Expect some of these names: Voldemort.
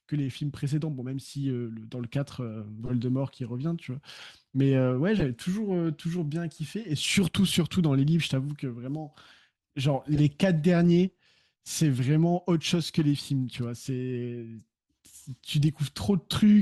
que les films précédents, bon, même si euh, le- dans le 4, euh, Voldemort qui revient, tu vois. Mais euh, ouais, j'avais toujours, euh, toujours bien kiffé, et surtout, surtout dans les livres, je t'avoue que vraiment, genre les quatre derniers, c'est vraiment autre chose que les films, tu vois. C'est, tu découvres trop de trucs,